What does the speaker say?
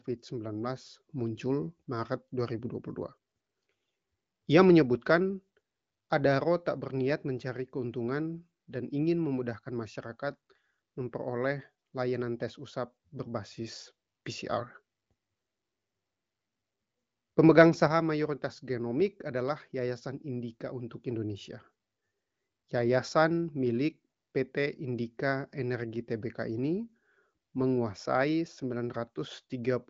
COVID-19 muncul Maret 2022. Ia menyebutkan Adaro tak berniat mencari keuntungan dan ingin memudahkan masyarakat memperoleh layanan tes usap berbasis PCR. Pemegang saham mayoritas genomik adalah Yayasan Indika untuk Indonesia. Yayasan milik PT Indika Energi Tbk ini menguasai 932